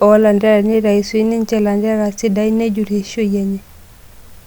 olantererek neitayu sii niche ilanterera sidain nejur eishioi enye.